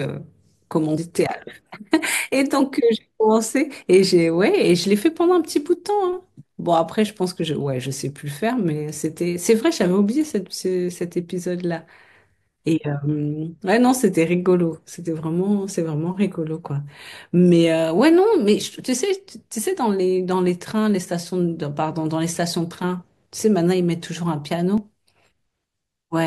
euh, commanditée et donc, euh, j'ai commencé et j'ai, ouais, et je l'ai fait pendant un petit bout de temps. hein. Bon, après, je pense que je, ouais, je sais plus faire, mais c'était, c'est vrai, j'avais oublié cette- ce- cet épisode-là. Et euh, ouais, non, c'était rigolo. C'était vraiment, c'est vraiment rigolo, quoi. Mais euh, ouais, non, mais je- tu sais, tu, tu sais, dans les, dans les trains, les stations, de- dans- pardon, dans les stations de train, tu sais, maintenant, ils mettent toujours un piano.